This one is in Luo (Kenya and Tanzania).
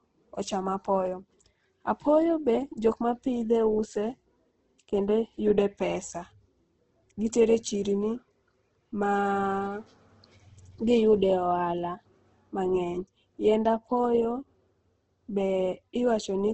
ocham apoyo. Apoyo be jok mapidhe use kendo yude pesa . Gitere chirni ma giyude ohala mang'eny, yiend apoyo be iwacho ni